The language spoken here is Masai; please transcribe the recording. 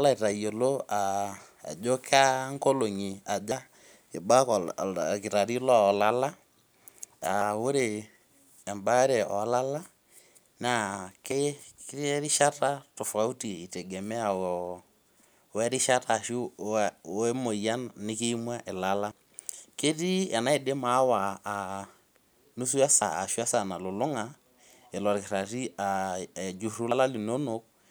aliki ajo kankolongi aja ibak oldakitari lolala aa ore embaare olala na keriahata tofauti werishata emoyian nikiimua lala ketii enaya nalulunga ejuru lala linonok